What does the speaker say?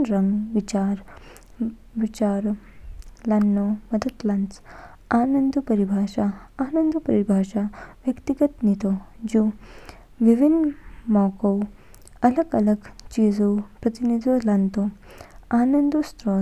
रंग विचार लानो मदद लान्च। आनंदऊ परिभाषा। आनंदऊ परिभाषा व्यक्तिगत नितो ऐ जू विभिन्न मोऊ अलग-अलग चीजऊ प्रतिनिधित्व लानतो। आनंदऊ स्रोत।